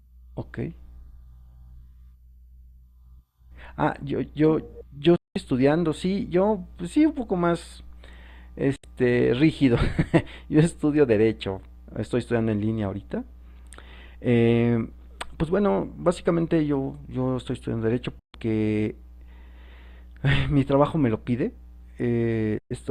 Ok. Ah, yo, yo, yo estudiando, sí, yo, pues sí, un poco más, este, rígido. Yo estudio derecho, estoy estudiando en línea ahorita. Eh, pues bueno, básicamente yo, yo estoy estudiando derecho porque mi trabajo me lo pide. Eh, estoy